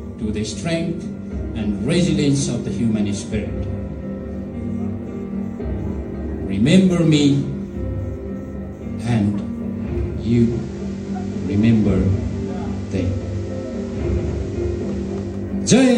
to the strength and resilience of the human spirit. Remember me, and you remember Jai